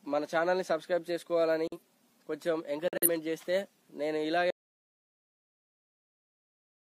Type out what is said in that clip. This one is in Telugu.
మన ఛానల్ని సబ్స్క్రైబ్ చేసుకోవాలని కొంచెం ఎంకరేజ్మెంట్ చేస్తే నేను ఇలాగే